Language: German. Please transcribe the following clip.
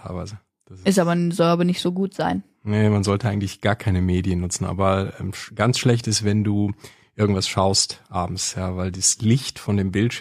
teilweise. Ist, ist, aber, soll aber nicht so gut sein. Nee, man sollte eigentlich gar keine Medien nutzen. Aber ähm, ganz schlecht ist, wenn du irgendwas schaust abends, ja, weil das Licht von dem Bildschirm,